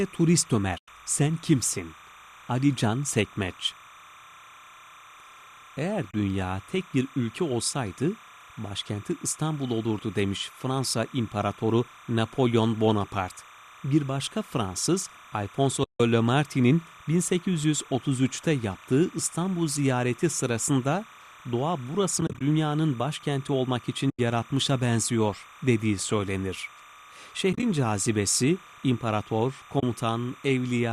turist Ömer, sen kimsin? Ali Can Sekmeç Eğer dünya tek bir ülke olsaydı, başkenti İstanbul olurdu demiş Fransa İmparatoru Napolyon Bonaparte. Bir başka Fransız, Alfonso de Lamartine'in 1833'te yaptığı İstanbul ziyareti sırasında doğa burasını dünyanın başkenti olmak için yaratmışa benziyor dediği söylenir. Şehrin cazibesi imparator, komutan, evliya,